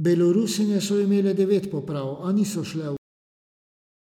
Belorusinje so imele devet poprav, a niso šle v